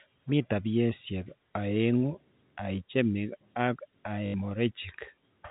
Mi taipisiek oengu ischemic ak hemorrhagic